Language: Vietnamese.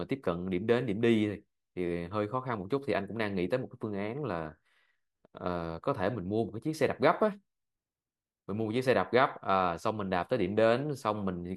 mà tiếp cận điểm đến điểm đi thì, thì hơi khó khăn một chút thì anh cũng đang nghĩ tới một cái phương án là ờ, có thể mình mua một cái chiếc xe đạp gấp á mình mua một chiếc xe đạp gấp à, xong mình đạp tới điểm đến xong mình